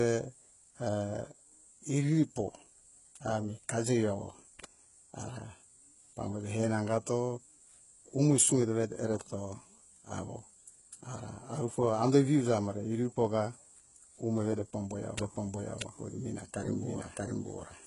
iriripo ami kazirawo amore hernangato umo su edore ereto awo a arufo andeviuza amore iripoga umo rere pomboi awo oremina karembora